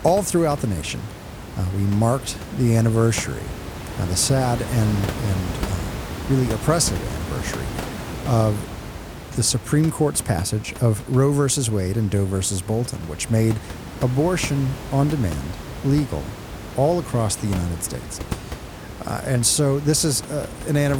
all throughout the nation, uh, we marked the anniversary, uh, the sad and and uh, really oppressive anniversary of the Supreme Court's passage of Roe versus Wade and Doe versus Bolton, which made abortion on demand legal all across the United States. Uh, and so this is uh, an